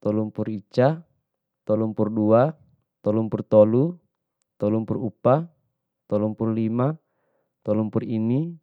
tolumpuru ica, tolumpuru dua, tolumpuru tolu, tolumpuru upa, tolumpuru lima, tolumpru ini,